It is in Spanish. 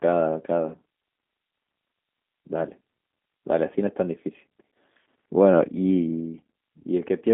Cada, cada, dale, dale, así no es tan difícil. Bueno, y, y el que pierde